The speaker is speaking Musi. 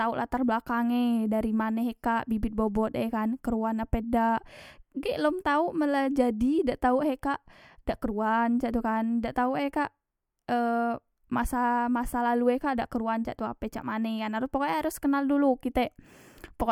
latar belakange dari mane he kak bibit bobot e kan kruan ape dak gek lom tau men la jadi dak tau he kak dak kruan cak tu kan dak tau e kak e masa masa lalue kak dak kruan cak tu ape cak mane ye kan pokok e harus kenal dulu kitek pokok